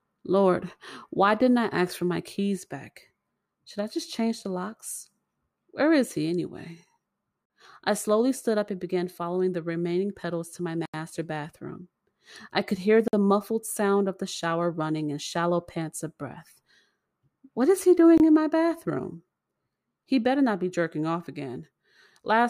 Lord, why didn't I ask for my keys back? Should I just change the locks? Where is he anyway? I slowly stood up and began following the remaining petals to my master bathroom. I could hear the muffled sound of the shower running and shallow pants of breath. What is he doing in my bathroom? He better not be jerking off again. Last